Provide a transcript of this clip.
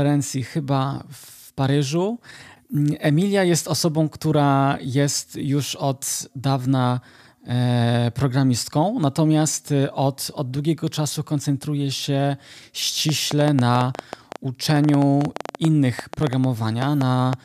konferencji, chyba w Paryżu. Emilia jest osobą, która jest już od dawna e, programistką, natomiast od, od długiego czasu koncentruje się ściśle na uczeniu innych programowania na